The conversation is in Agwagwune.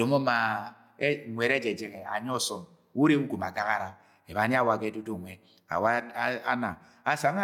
ma nwed ẹjẹgẹ anyi ọsom we, ure ga usom agagara abani ye awa ga ẹdudu nwẹ awa ana. Asana